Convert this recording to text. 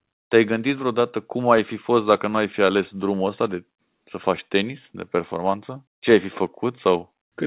Te-ai gândit vreodată cum ai fi fost dacă nu ai fi ales drumul ăsta de să faci tenis, de performanță? Ce ai fi făcut sau? Cred